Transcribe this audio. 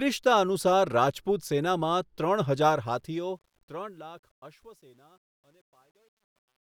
ફિરિશ્તા અનુસાર, રાજપૂત સેનામાં ત્રણ હજાર હાથીઓ, ત્રણ લાખ અશ્વસેના અને પાયદળનો સમાવેશ